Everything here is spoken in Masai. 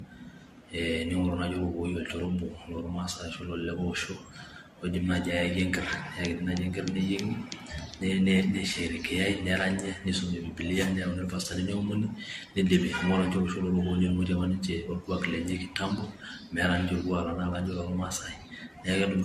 ,ning'oru naaji orkokoyoi olchore obo loo irmaasai ashu kulie areren oidim ayaki enker neyieng ,naranyi, nisherekeyai, nipoti orpastai nisumi bibilia, neomoni nidipi niaku ore olosho loo irkokoyok netung'uatie apa ninche orkuak